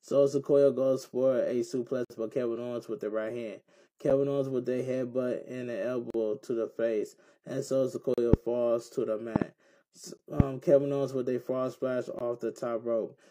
Solo Sikoa goes for a suplex, but Kevin Owens with the right hand. Kevin Owens with a headbutt and an elbow to the face, and so Sikoa falls to the mat. Um, Owens with a frost splash off the top rope.